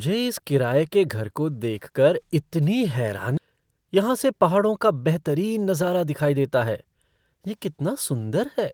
इस किराये के घर को देखकर इतनी हैरानी यहाँ से पहाड़ों का बेहतरीन नज़ारा दिखाई देता है। यह कितना सुंदर है!